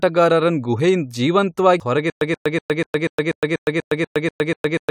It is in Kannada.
ಆಟಗಾರರನ್ ಗುಹೆಯಿಂದ್ ಜೀವಂತ್ವಾಗಿ ಹೊರ್ಗೆ